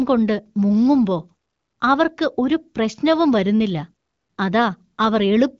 കൊണ്ട് മുങ്ങുമ്പോ അവർക്ക് ഒരു പ്രശ്നവും വരുന്നില്ല, അതാ അവർ